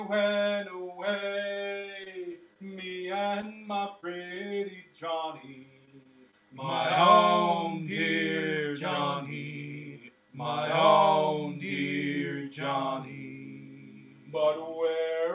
went away, me and my pretty Johnny. My own dear Johnny, my own dear Johnny. But where